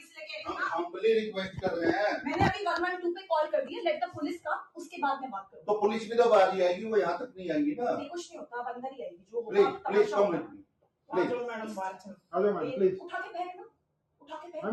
इसलिए कह रहे हैं हम रिक्वेस्ट कर रहे हैं मैंने अभी वन वन टू पे कॉल कर दी है लेट द पुलिस का उसके बाद में बात करूँ तो पुलिस भी तो बाहर ही आएगी वो यहाँ तक नहीं आएगी ना नहीं कुछ नहीं होता अब अंदर ही आएगी जो होगा प्लीज प्लीज कम मैडम बाहर उठा के पहले ना हम